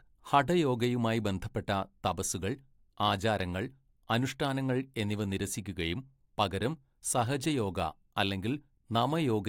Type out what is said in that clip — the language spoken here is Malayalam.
ഹഠയോഗയുമായി ബന്ധപ്പെട്ട തപസ്സുകൾ, ആചാരങ്ങൾ, അനുഷ്ഠാനങ്ങൾ എന്നിവ നിരസിക്കുകയും പകരം സഹജ യോഗ അല്ലെങ്കിൽ നമ